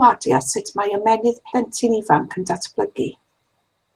dylanwadu ar sut mae ymennydd plentyn ifanc yn datblygu.